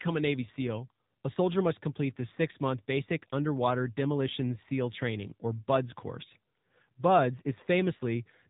become a Navy SEAL, a soldier must complete the 6-month Basic Underwater Demolition SEAL Training or BUDS course. BUDS is famously